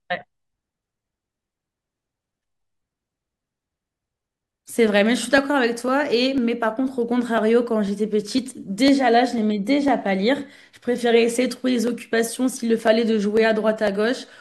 Ouais. C'est vrai, mais je suis d'accord avec toi. Et, mais par contre, au contrario, quand j'étais petite, déjà là, je n'aimais déjà pas lire. Je préférais essayer de trouver des occupations s'il le fallait de jouer à droite à gauche